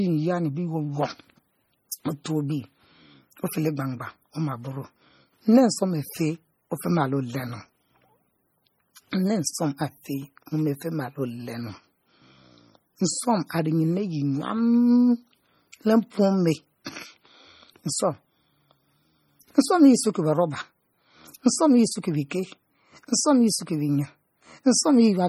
oyin yani bi yuom yuom otouobi oma fe li gbangbang oma buro nnu nne nsom afe ofimalo olenu nne nsuom afe mom afi malo olenu nsuom are nyin ayi nyuam le mpuome nsuom nsuom yi e;sueki be rober nsuom yi sueki bike nsuom yi sue ki binyin nsuom yi e; yuab